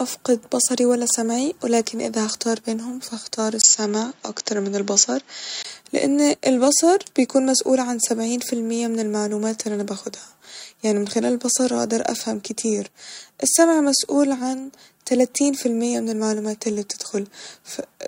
أفقد بصري ولا سمعي ولكن اذا هختار بينهم فهختار السمع أكتر من البصر ، لإن البصر بيكون مسئول عن سبعين فالمية من المعلومات اللي انا باخدها ، يعني من خلال البصر هقدر أفهم كتير ، السمع مسؤول عن تلاتين ف المية من المعلومات اللي بتدخل ف